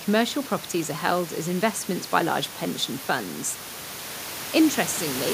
commercial properties are held as investments by large pension funds. Interestingly,